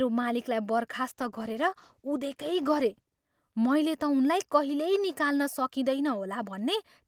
मालिकलाई बर्खास्त गरेर उदेकै गरे। मैले त उनलाई कहिल्यै निकाल्न सकिँदैन होला भन्ने